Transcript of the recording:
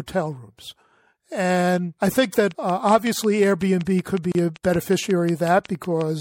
hotel rooms. And I think that uh, obviously Airbnb could be a beneficiary of that because